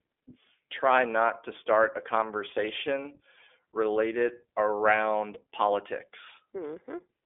try not to start a conversation related around politics. Mm-hmm.